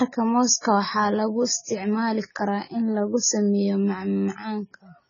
mooska waxa lagu isticmaali karaa in lagu sameeyo macmacaanka.